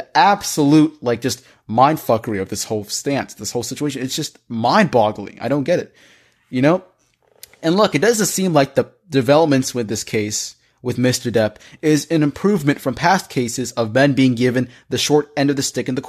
absolute, like, just mindfuckery of this whole stance, this whole situation. It's just mind boggling. I don't get it, you know? And look, it doesn't seem like the developments with this case with Mister Depp is an improvement from past cases of men being given the short end of the stick in the